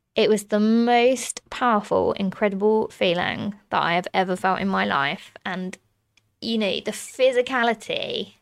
It was the most powerful, incredible feeling that I have ever felt in my life. And, you know, the physicality